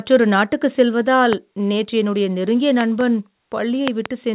மற்றொரு நாட்டுக்கு செல்வதால் நேற்று என்னுடைய நெருங்கிய நண்பன் பள்ளியை விட்டு